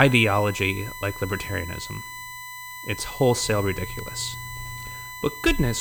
ideology like libertarianism. It's wholesale ridiculous. But goodness